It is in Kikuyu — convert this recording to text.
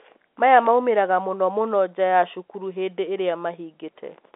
maya maumĩraga mũno mũno nja ya cukuru hĩndĩ iria mahingĩte.